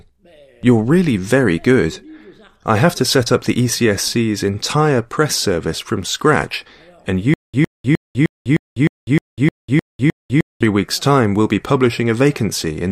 You're really very good. I have to set up the ECSC's entire press service from scratch, and you weeks' time, we'll be publishing a vacancy in